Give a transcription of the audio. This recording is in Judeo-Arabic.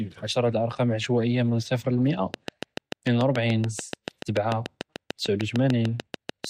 عشרא אראקאם عشואיה מן צפר למיא, תנין ו רבעין, סבעה, תסעוד ו תמאנין,